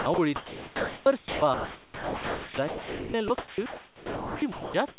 खाणावळींतली तत्पर सेवा आनी तपशीलांचेर दिल्लें लक्ष जेवणाची मजाच